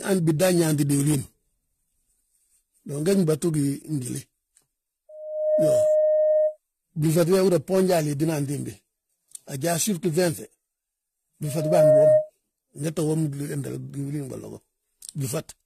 han bidan yaanti diwilin, dong ge gdúbatu gí ngilin. Iyoo, blúŧat be húri yaa bboonji a liitina antimbi, ajaa sirtú ŧeenŧe, blúŧat bi angi wom, ngette gwomi diwilin golla go, blúŧat.